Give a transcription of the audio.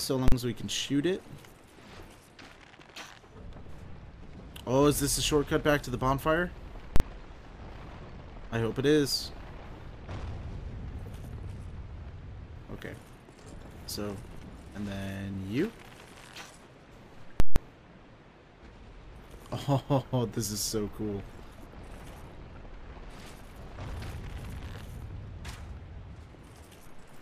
so long as we can shoot it. Oh, is this a shortcut back to the bonfire? I hope it is. Okay. So, and then you. Oh, this is so cool.